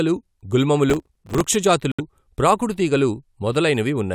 గుల్మములు, వృక్షజాతులు, ప్రాకుడుతీగలు మొదలైనవి